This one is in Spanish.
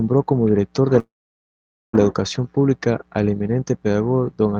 Nombró como Director de la Educación Pública al eminente pedagogo Don